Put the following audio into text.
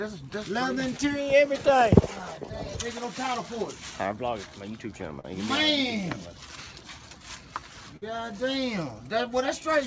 that's, that's... Leather interior, everything. God ah, damn, they no title for it. I vlog it to my YouTube channel, man. You man! God damn. That, well, that's straight